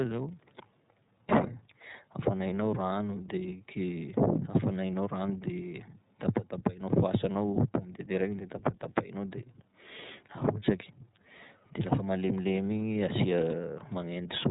zao afanainao rano, de ke- afanainao rano de tapatapahinao- voasanao pomme de terre igny, de tapatapainao de arotsaky, de lafa malemilemy igny asia- magnendy